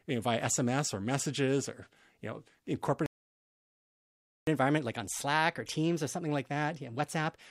you know, via SMS or messages or you know in corporate environment like on Slack or Teams or something like that, you know, WhatsApp,